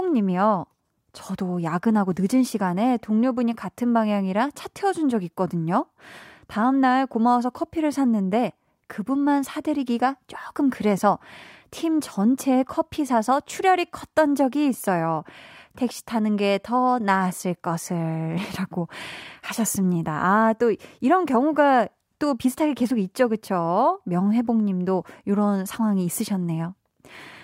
명회복님이요. 저도 야근하고 늦은 시간에 동료분이 같은 방향이라 차 태워준 적 있거든요. 다음날 고마워서 커피를 샀는데 그분만 사드리기가 조금 그래서 팀 전체에 커피 사서 출혈이 컸던 적이 있어요. 택시 타는 게 더 나았을 것을. 라고 하셨습니다. 아, 또 이런 경우가 또 비슷하게 계속 있죠. 그쵸? 명회복 님도 이런 상황이 있으셨네요.